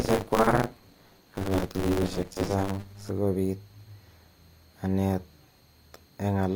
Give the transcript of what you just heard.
kwaak ak katuyoshek chechang sikobit anet eng